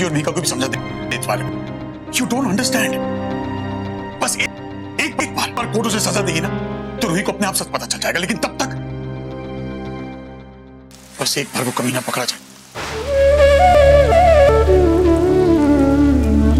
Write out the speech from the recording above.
और मीका को भी समझा दे इस बारे में यू डोंट अंडरस्टैंड बस एक बार एक बार कोर्ट उसे सजा देगी ना तो रूही को अपने आप सच पता चल जाएगा लेकिन तब तक बस एक बार वो कभी ना पकड़ा जाए